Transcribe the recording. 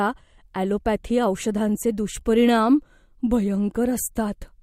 Allopathy औषधांचे दुष्परिणाम भयंकर असतात.